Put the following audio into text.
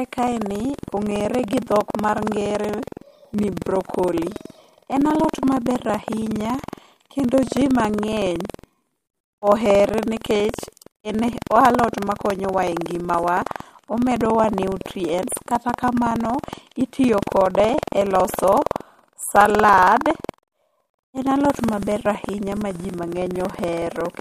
kaeni ong'ere gi dhok mar ngere ni broccoli. En alot maber ahinya kendo ji mang'eny ohere nikech en alot makonyowa e ngimawa, omedowa nutrients. Kata kamano, itiyo kode e loso salad. En alot maber ahinya ma ji mang'eny ohero